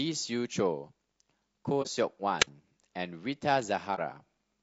Lee Siew Choh Khoo Seok Wan and Rita Zahara